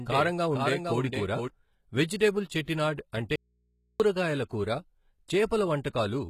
అంటే కారంగా ఉండే కోడి కూర, వెజిటబుల్ చెట్టినాడ్ అంటే కూరగాయల కూర, చేపల వంటకాలు